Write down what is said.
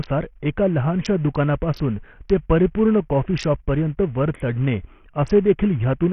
एका लहानशा दुकानापासून ते परिपूर्ण कॉफी शॉपपर्यंत वर चढणे असे देखील ह्यातून